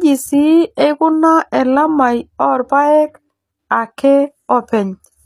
sii eukuna elamai oo rpayek ake oopeny.